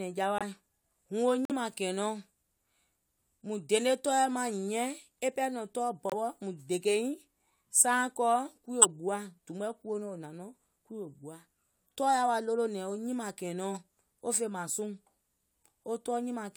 jawa huŋ wo nyìmààŋ kɛ̀ɛ̀nɔɔŋ, mùŋ dene tɔɔɛ̀ maiŋ hiɛŋ e pɛɛ nɔŋ tɔɔ bɔwɔ mùŋ dìkèiŋ, saaìŋ kɔɔ kuuŋ wò gbuwà, dùum mɔ̀ɛ̀ kuwo wò hnàŋ nɔŋ kuuŋ wò gbuwà. Tɔɔ yaà wa d̀olònɛ̀ŋ wo nyìmààŋ kɛ̀ɛ̀nɛɔŋ, wo fè mààŋ suùŋ, wo tɔɔ nyimààŋ